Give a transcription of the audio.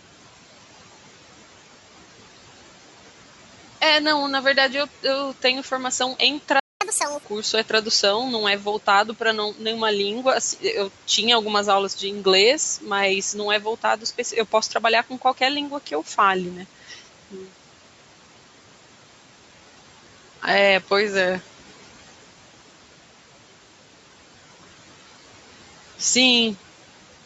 É, não, na verdade eu, eu tenho formação em tradução. O curso é tradução, não é voltado para nenhuma língua. Assim, Eu tinha algumas aulas de inglês, mas não é voltado especi... Eu posso trabalhar com qualquer língua que eu fale, né? Sim. É, pois é. Sim,